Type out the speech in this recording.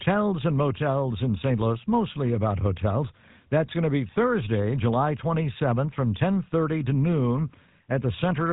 Hotels and Motels in St. Louis, mostly about hotels. That's going to be Thursday, July 27th from 10:30 to noon at the center